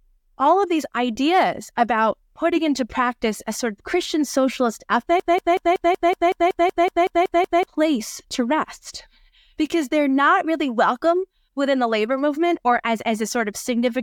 all of these ideas about putting into practice a sort of Christian socialist ethic place to rest because they're not really welcome within the labor movement or as, as a sort of significant